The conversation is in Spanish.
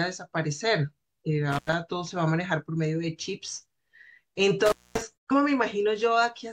a desaparecer, que ahora todo se va a manejar por medio de chips. Entonces, ¿cómo me imagino yo de aquí a